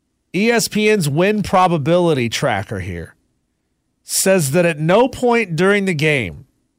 ESPN's win probability tracker here says that at no point during the game